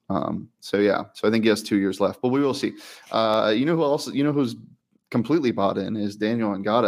Um, so yeah, so I think he has two years left, but we will see. Uh, you know who else? You know who's completely bought in is Daniyel Ngata,